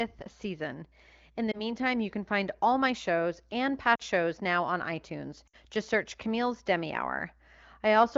season. In the meantime, you can find all my shows and past shows now on iTunes. Just search Camille's Demi Hour. I also